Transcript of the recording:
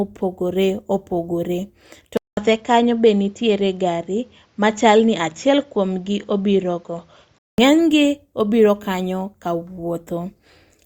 mopogore opogore. To bathe kanyo be nitiere gari ma chal ni achiel kuom gi obiro go. To ng'eny gi obiro kanyo ka wuotho.